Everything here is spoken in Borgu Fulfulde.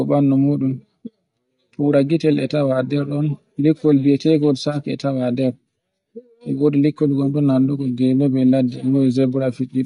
bandu muɗum hura gitel e tawa nder ɗum likkol bi'etekol sab tawa nder. E wodi likkol gondu nandugol denugol ladde zebre fiɗɗi